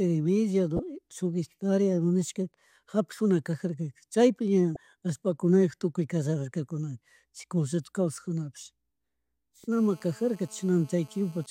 media shuk hetaria nishkaka japijunakajarka chaypi ña allpakunayuk tukuy kallararkakunaka chika concierto kawsajunapish chishnama kajarka, chashnama chay tiempo